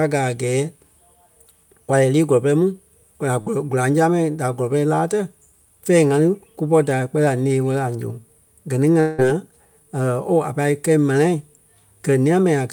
gaa a gɛɛ kwa lɛ́ɛ lii kɔlɔ pɛrɛ mu kula- kɔlɔ- góraŋ zamɛi da kɔlɔ pɛrɛ laa tɛ́ fɛ̂ɛ ŋá lí kúpɔ taai kpɛɛ la ńee ŋwɛ́li a ńzoŋ. Gɛ ni ŋa naa ooo a pâi kɛi mãna gɛ́ ńîa mɛni ŋai